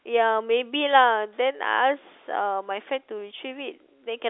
ya maybe lah then ask uh my friend to retrieve it then